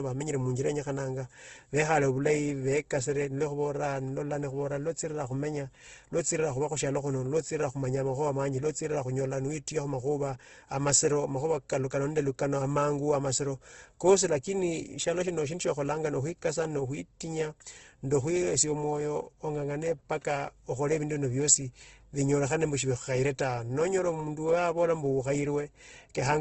vamenyre muinjira yenyekhananga ,vekhale vulai vekasire lwo kuvora, nilwo wolola nekhuvanga lwo tsirira khumenya. Iwo tsirira khuva khu shalo iwo tsirira khumanya makhura manji, iwo tsirira khonya niwitoya khu makhuva amasiro, amakhuva ko lukano nende lukano, amangu amasira kosi lakini shereshu na shindu shokhalanga nokwikhasa, nokwitinya, nokhwiyesia omwoyo, ong’angane mpaka akhole vindu vina vyosi inyolekhane mbu shikhukhayire tawe. Nonyola ombu mundu yavola ukhaire kekhanga